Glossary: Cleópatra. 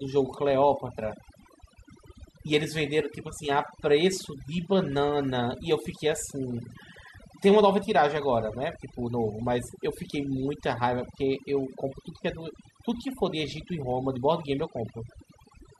jogo Cleópatra. E eles venderam, tipo assim, a preço de banana. E eu fiquei assim. Tem uma nova tiragem agora, né? Tipo, novo, mas eu fiquei muita raiva porque eu compro tudo que é do. Tudo que for de Egito e Roma, de board game, eu compro.